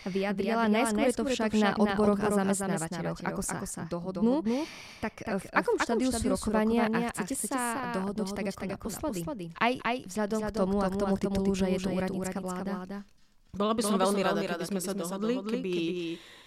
vyjadrila. Najskôr je to však na odboroch a zamestnávateľoch, ako sa dohodnú. Tak e, v akom štádiu sú rokovania a chcete sa dohodnúť tak ako naposledy? Aj vzhľadom k tomu a k tomu titulu, že je tu úradnícka vláda? Bola by som veľmi rada, keby sme sa dohodli, keby